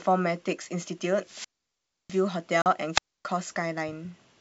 Bioinformatics Institute Hotel and Concourse Skyline